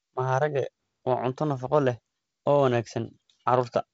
Maharage waa cunto nafaqo leh oo wanaagsan carruurta.